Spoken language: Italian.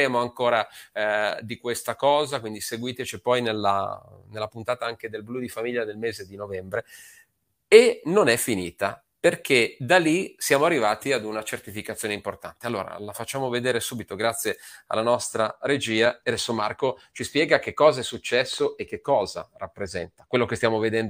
ancora eh, di questa cosa, quindi seguiteci poi nella, nella puntata anche del Blu di famiglia del mese di novembre. E non è finita, perché da lì siamo arrivati ad una certificazione importante. Allora, la facciamo vedere subito grazie alla nostra regia. E adesso Marco ci spiega che cosa è successo e che cosa rappresenta quello che stiamo vedendo